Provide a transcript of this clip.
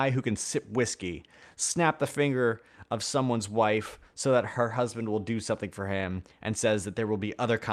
who can sip whiskey, snap the finger of someone's wife so that her husband will do something for him and says that there will be other